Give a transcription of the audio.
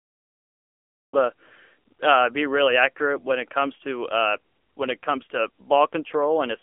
to uh, be really accurate when it comes to uh, when it comes to ball control and